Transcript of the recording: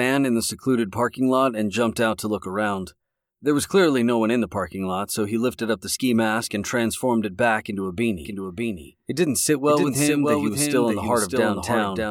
van in the secluded parking lot and jumped out to look around. There was clearly no one in the parking lot, so he lifted up the ski mask and transformed it back into a beanie. It didn't sit well with him that he was still in the heart of downtown.